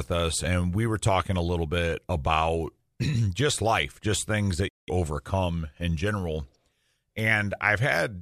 with us, and we were talking a little bit about just life, just things that overcome in general. And I've had